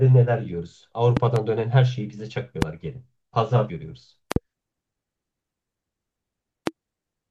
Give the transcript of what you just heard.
bilir neler yiyoruz. Avrupa'dan dönen her şeyi bize çakıyorlar geri. Pazarda görüyoruz.